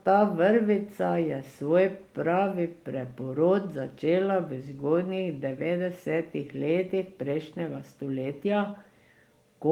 ta vrvica je svoj pravi preporod začela v zgodnjih devetdesetih letih prejšnjega stoletja, ko